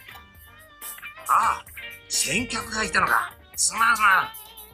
ああ先客がいたのかすままん